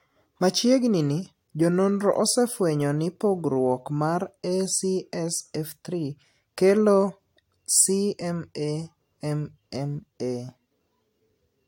Machiegni ni ,jo nonro osefwenyo ni pogruok mar ACSF3 kelo CMAMMA.